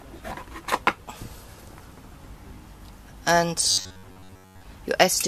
And your ST